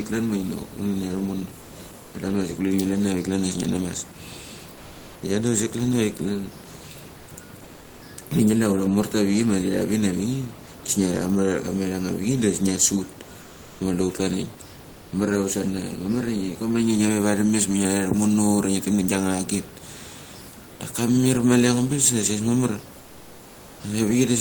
imono, klan avik klan mol inok kulel nge imono. Klanavik klan avik ngina mas. Ia da kusek klan avik klan. Dingi la hura morota mali tamat kama achrotki avichei kisnia tamet tamet kama irang abik tla kisnia suhut diva kule klan da irik. Manar ia husana, komange ngave varames ma ngiria tumo ura ngitak nagia ngagit. Da ka mirmali angabas sa sick ambas mamar. Klan avik da